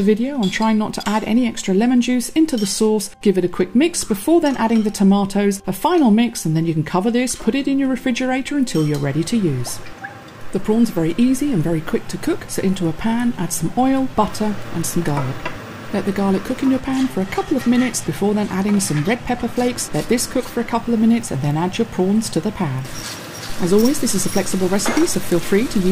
video I'm trying not to add any extra lemon juice into the sauce. Give it a quick mix before then adding the tomatoes, a final mix and then you can cover this, put it in your refrigerator until you're ready to use. The prawns are very easy and very quick to cook, so into a pan add some oil, butter and some garlic. Let the garlic cook in your pan for a couple of minutes before then adding some red pepper flakes. Let this cook for a couple of minutes and then add your prawns to the pan. As always, this is a flexible recipe, so feel free to use